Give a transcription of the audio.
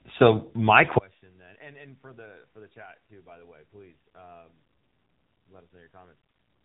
so my question then, and, and for the for the chat too, by the way, please um, let us know your comments.